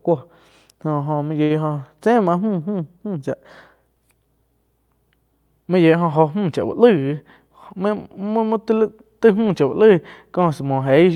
kuoh jo-jo main yoih oh tse muo áh mü, mü cháh, main yóih óh jo müh cháh úh laig má, muoh muoh taig-taig mü cha úh laig có sa muoh eig gi